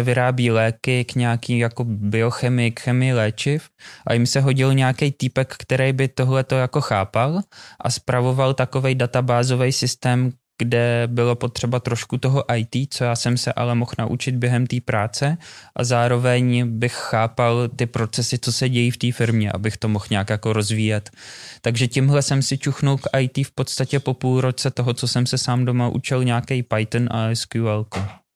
vyrábí léky, k nějaký jako biochemii, k chemii léčiv a jim se hodil nějaký týpek, který by tohle to jako chápal a spravoval takový databázový systém, kde bylo potřeba trošku toho IT, co já jsem se ale mohl naučit během té práce a zároveň bych chápal ty procesy, co se dějí v té firmě, abych to mohl nějak jako rozvíjet. Takže tímhle jsem si čuchnul k IT v podstatě po půl roce toho, co jsem se sám doma učil, nějaký Python a SQL.